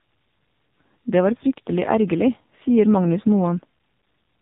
Det var fryktelig ergerlig, sier Magnus Moan.